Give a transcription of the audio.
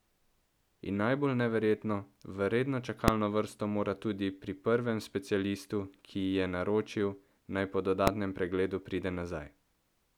In najbolj neverjetno, v redno čakalno vrsto mora tudi pri prvem specialistu, ki ji je naročil, naj po dodatnem pregledu pride nazaj.